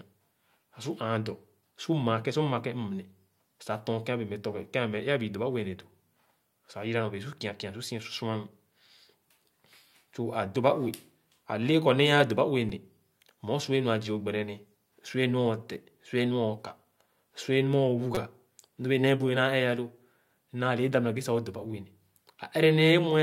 su ããn dɔ, su mãã kẽ sor mmakẽ mm̃ne sah tɔɔn kẽ ãbẽẽ meh torghe, kẽ abẽẽ meh, é abẽẽ i dòba ue ne dò sah yira nɔr bẽẽ kia kia, su suanu. So, adòba ue, alẽẽ kɔr nẽẽ ãdoba ue ne meh õ su yẽ nua zii õ gbene nẽẽ, su yẽ nua õ tè, su yẽ nua õ kà, su yẽ nua õ wuga; nɔbẽẽ nẽẽ bu yẽ naa ẽẽ alõõ, naalè é dàp na ghe sah adòbà ue ne. Ã ẽrẽ nẽẽ é mue